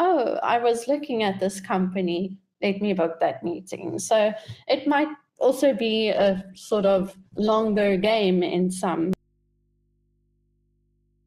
oh, I was looking at this company. Let me book that meeting. So it might also be a sort of longer game in some